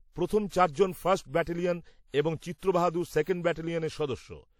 প্রথম চার জন ফার্স্ট, ব্যাটালিয়ন, এবং চিত্রবাহাদুর সেকেণ্ড ব্যাটালিয়নের সদস্য